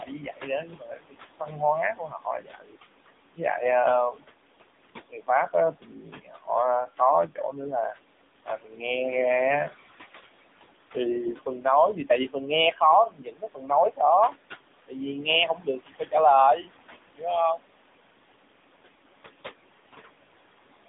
lại như vậy nữa nhưng mà lại- văn hóa của họ là vậy. Với lại ờ, người Pháp á, thì họ khó chỗ nữa là ngoài phần nghe ra á, thì phần nói thì tại vì phần nghe khó nên dẫn tới phần nói khó tại vì nghe không được thì sao trả lời hiểu không